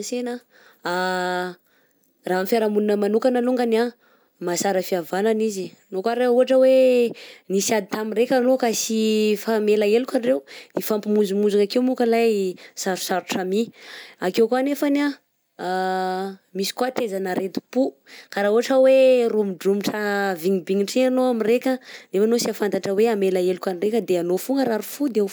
fiaignana ansena raha amy fiarahamonina manokana alongany a, mahasara fihavanana izy e, io koa raha ohatra hoe nisy ady tamin-dreka anao ka sy hifamela heloka andreo, ifampimonjimonjy akeo mo ka lahy sarosarotra mi, akeo koa nefany misy koa taizan'areti-po ka raha ohatra hoe romodromotra vinimbivignitra, enao amin'ny raika eo anao sy ahafantatra hamela heloka ny raika de anao fô harary fo de ho